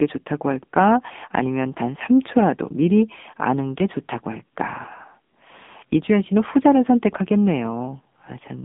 좋다고 할까? 아니면 단 3초라도 미리 아는 게 좋다고 할까? 이주현 씨는 후자를 선택하겠네요. 아셨는데